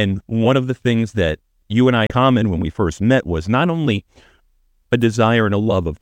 And one of the things that you and I common when we first met was not only a desire and a love of